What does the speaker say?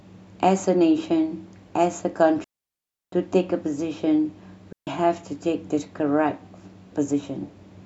as a nation as a country to take a position have to take the correct position